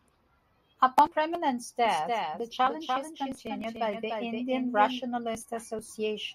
Upon Premanand's death, the challenge is continued by the Indian Rationalist Association.